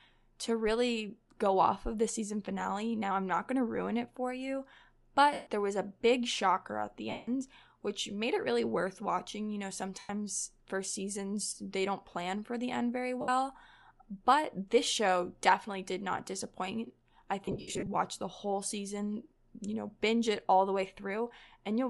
to really go off of the season finale. Now, I'm not going to ruin it for you, but there was a big shocker at the end, which made it really worth watching. You know, sometimes first seasons, they don't plan for the end very well, but this show definitely did not disappoint. I think you should watch the whole season you know, binge it all the way through and you'll